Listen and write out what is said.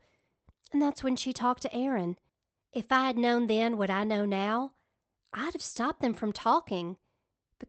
And that's when she talked to Aaron. If I had known then what I know now, I'd have stopped them from talking